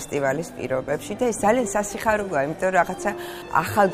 ფესტივალის პირობებში და ეს ძალიან სასიხარულოა, იმიტომ რომ რაღაცა